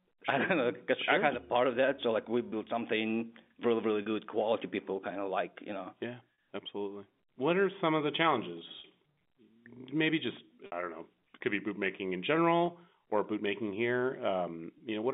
I don't know, because sure. I kind of part of that. So like we build something really, really good quality. People kind of like, you know. Yeah, absolutely. What are some of the challenges maybe just I don't know. It could be bootmaking in general or bootmaking here. Um, you know, what